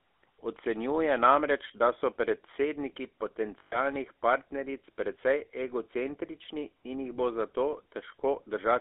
Ocenjuje namreč, da so predsedniki potencialnih partneric precej egocentrični in jih bo zato težko držati